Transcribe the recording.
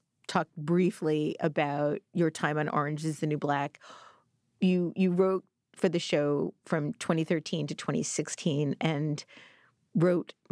talk briefly about your time on Orange is the New Black. You you wrote for the show from 2013 to 2016 and wrote